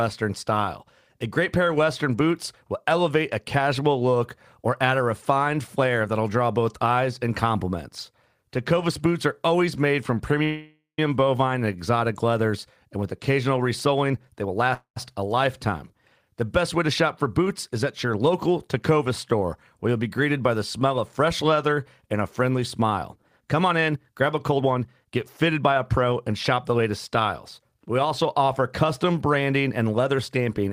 Western style. A great pair of Western boots will elevate a casual look or add a refined flair that'll draw both eyes and compliments. Tecovas boots are always made from premium bovine and exotic leathers, and with occasional resoling, they will last a lifetime. The best way to shop for boots is at your local Tecovas store, where you'll be greeted by the smell of fresh leather and a friendly smile. Come on in, grab a cold one, get fitted by a pro, and shop the latest styles. We also offer custom branding and leather stamping